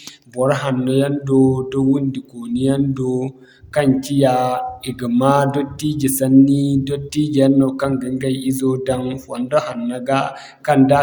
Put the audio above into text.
bor hanno yaŋ do, da wundi kooni yaŋ do kaŋ ciya i ga ma dottijo sanni. Dottijo yaŋ no kaŋ ga ɲgay izo daŋ fondo hanno ga kaŋ da